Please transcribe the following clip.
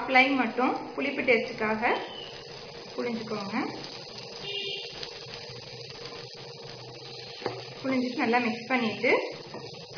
Lime மட்டும் புளிப்பு டேஸ்ட்டுக்காக புளிஞ்சுக்கோங்க புளிஞ்சிட்டு நல்லா மிக்ஸ் பண்ணிவிட்டு